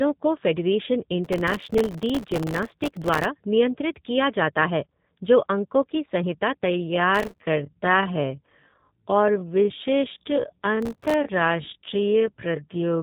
को Fédération Internationale de Gymnastique द्वारा नियंत्रित किया जाता है, जो अंकों की संहिता तैयार करता है और विशिष्ट अंतरराष्ट्रीय प्रतियोगिता